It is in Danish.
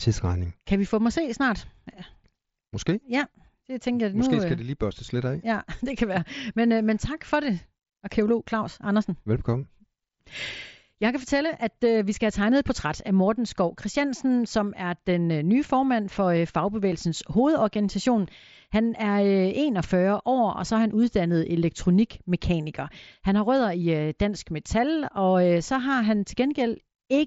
tidsregning. Kan vi få at se snart? Ja. Måske? Ja, det tænker jeg. Nu, Måske øh, skal det lige børstes lidt af. Ja, det kan være. Men, øh, men tak for det, arkeolog Claus Andersen. Velkommen. Jeg kan fortælle, at øh, vi skal have tegnet et portræt af Morten Skov Christiansen, som er den øh, nye formand for øh, Fagbevægelsens hovedorganisation. Han er øh, 41 år, og så er han uddannet elektronikmekaniker. Han har rødder i øh, Dansk Metal, og øh, så har han til gengæld ikke